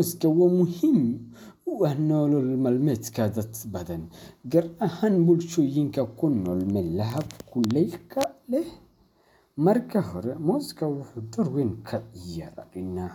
mosska wamuhim wa nolol malameet dad bathan Gaar ahaan bulshoyinga kunol Malawi marka hori mooska waxu door weyn kaceyarah dinaca